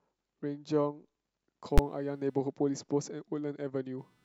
Renjong Ayer Neighbourhood Police Post and Woodland Avenue